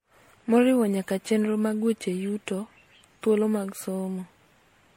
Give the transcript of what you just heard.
Moriwo nyaka chenro mag weche yuto, thuolo mag somo,